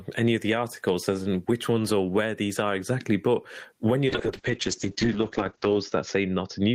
any of the articles as in which ones or where these are exactly, but when you look at the pictures, they do look like those that say not in